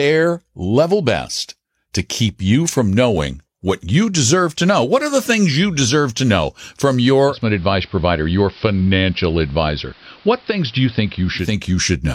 their level best to keep you from knowing what you deserve to know. What are the things you deserve to know from your investment advice provider, your financial advisor? What things do you think you should